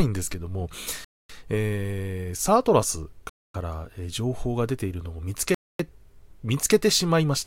いんですけども、えー、サートラスから情報が出ているのを見つけ見つけてしまいまし